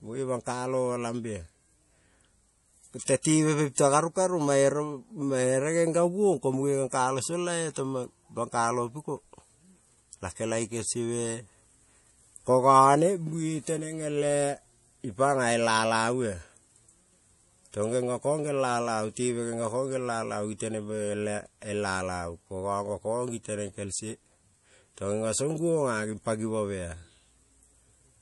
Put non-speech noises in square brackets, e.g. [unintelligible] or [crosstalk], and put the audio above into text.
munge bangkaloal lambe-a, te teve be bite karung karung mae rong mae ere geng-ga guong ko muge geng kalo song la-e [unintelligible] gongkalo opiko, la kelai ikel se-me ko gane gi teneng ete ipanga el alavu-a, tong geng-ga kong gel alavu teve geng-ga kong gel alavu gi teneng el alavu ko gong-gokong gi teneng kese tong ngengo song guong-a ging pagivave-a.